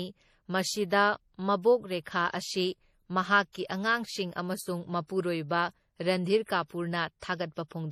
ꯃꯁꯤꯗ ꯃꯕꯣꯛ ꯔꯦꯈꯥ ꯑꯁꯤ ꯃꯍꯥꯛꯀꯤ ꯑꯉꯥꯡꯁꯤꯡ ꯑꯃꯁꯨꯡ ꯃꯄꯨꯔꯣꯏꯕ ꯔꯟꯙꯤꯔ ꯀꯥꯄꯨꯔꯅ ꯊꯥꯒꯠꯄ